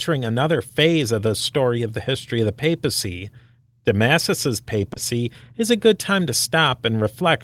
entering another phase of the story of the history of the papacy. Damasus's papacy is a good time to stop and reflect